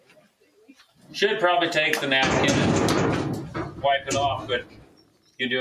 should probably take the napkin and wipe it off, but you do